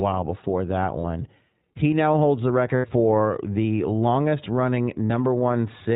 while before that one. He now holds the record for the longest running number one